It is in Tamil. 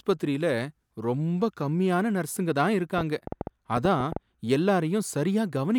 ஆஸ்பத்திரில ரொம்ப கம்மியான நர்ஸுங்க தான் இருக்காங்க, அதான் எல்லாரையும் சரியா கவனிக்க